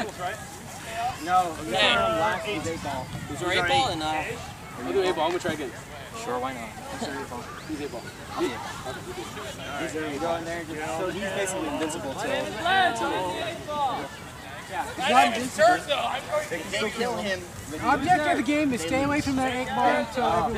Rules, right? No, we yeah. got our last eight ball. It was our eight ball and uh... I'll do eight ball. I'm gonna try again. Sure, why not? He's eight ball. Yeah. Okay. He's there. You go in there. So he's basically invincible till. Yeah, he's not invincible. They can still kill him. The object of the game is stay away from that eight ball until oh, everyone